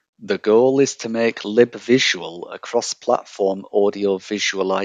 The goal is to make libvisual a cross-platform audio visualisation